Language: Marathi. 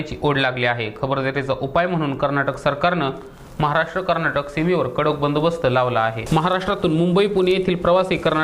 ओढ लागली आहे खबरदारीचा उपाय म्हणून कर्नाटक सरकारनं महाराष्ट्र कर्नाटक सीमेवर कडक बंदोबस्त लावला आहे महाराष्ट्रातून मुंबई पुणे येथील प्रवासी